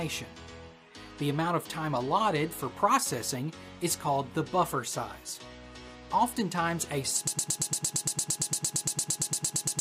The amount of time allotted for processing is called the buffer size. Oftentimes, a smaller